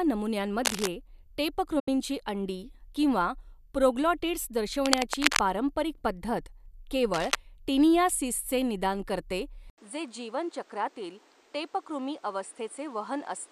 नमुन्यांमध्ये टेपकृमींची अंडी किंवा प्रोग्लॉटिड्स दर्शविण्याची पारंपरिक पद्धत केवळ टीनियासिसचे निदान करते जे जीवन चक्रातील टेपकृमी अवस्थेचे वहन असते.